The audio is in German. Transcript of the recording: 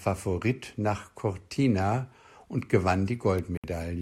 Favorit nach Cortina und gewann die Goldmedaille.